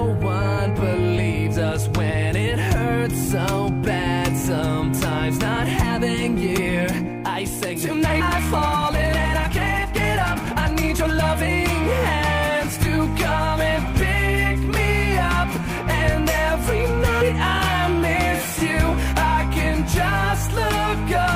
one believes us when it hurts so bad sometimes not having you